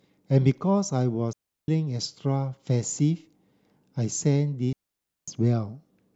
and because I was feeling extra I sent this as well